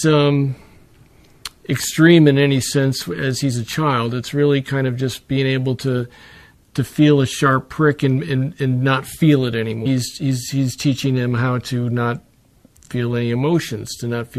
um, extreme in any sense as he's a child. It's really kind of just being able to to feel a sharp prick and, and, and not feel it anymore. he's he's he's teaching him how to not feel any emotions, to not